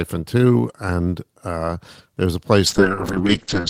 hyphen two, and uh, there's a place there every week to